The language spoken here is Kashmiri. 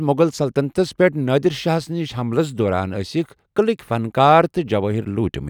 مُغل سلطنتَس پیٹھ نادِر شاہ نِس حملَس دوران ٲسٕکۍ قٕلٕک فن کار تہٕ جوٲہر لوٗٹمٕتۍ۔